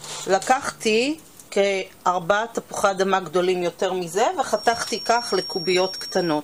לקחתי כארבעה תפוחי אדמה גדולים יותר מזה וחתכתי כך לקוביות קטנות.